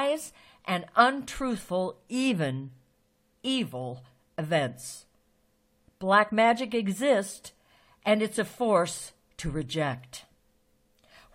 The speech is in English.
and untruthful, even evil events. Black magic exists and it's a force to reject.